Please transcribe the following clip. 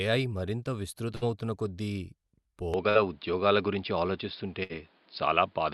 AI మరింత విస్తృతమవుతున్న కొద్దీ, పోగల ఉద్యోగాల గురించి ఆలోచిస్తుంటే చాలా బాధగా